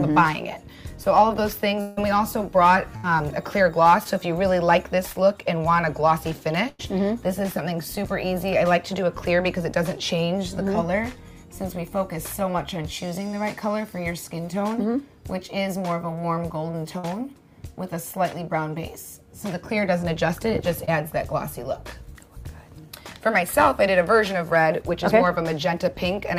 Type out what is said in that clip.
but mm -hmm. buying it. So all of those things. then we also brought um, a clear gloss. So if you really like this look and want a glossy finish, mm -hmm. this is something super easy. I like to do a clear because it doesn't change the mm -hmm. color since we focus so much on choosing the right color for your skin tone, mm-hmm. which is more of a warm golden tone with a slightly brown base. So the clear doesn't adjust it, it just adds that glossy look. For myself, I did a version of red, which is okay. more of a magenta pink, and